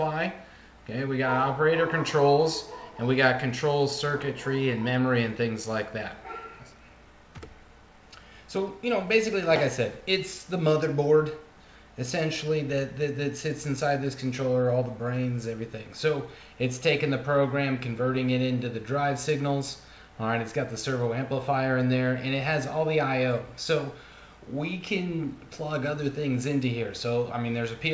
supply. Okay, we got operator controls. And we got control circuitry and memory and things like that. So, you know, basically, like I said, it's the motherboard, essentially, that, that, that sits inside this controller, all the brains, everything. So it's taking the program, converting it into the drive signals. All right, it's got the servo amplifier in there, and it has all the I.O. So we can plug other things into here. So, I mean, there's a